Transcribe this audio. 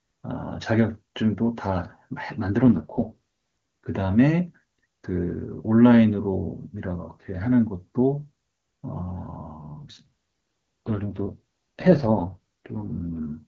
아, 자격증도 다 마- 만들어 놓고 그 다음에 그 온라인으로 이렇게 하는 것도 어, 어느 정도 해서 좀